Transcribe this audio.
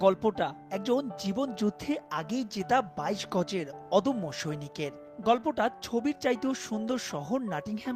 গল্পটা একজন জীবন যুদ্ধে আগেই জেতা বাইশ গজের অদম্য সৈনিকের গল্পটা ছবির চাইতেও সুন্দর শহর নাটিংহ্যাম